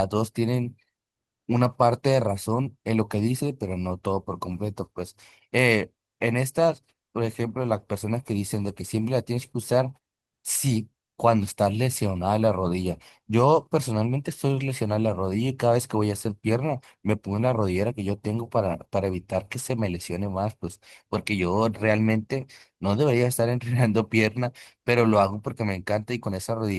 dos tienen una parte de razón en lo que dice, pero no todo por completo, pues. Eh, en estas, por ejemplo, las personas que dicen de que siempre la tienes que usar, sí, cuando estás lesionada de la rodilla. Yo personalmente estoy lesionada de la rodilla y cada vez que voy a hacer pierna, me pongo en la rodillera que yo tengo para, para evitar que se me lesione más, pues, porque yo realmente no debería estar entrenando pierna, pero lo hago porque me encanta y con esa